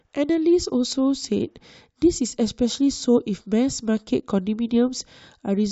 analysts also said this is especially so if mass market condominiums are